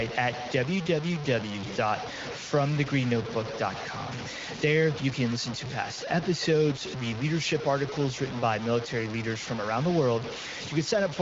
at www.fromthegreennotebook.com. There, you can listen to past episodes, read leadership articles written by military leaders from around the world, you can sign up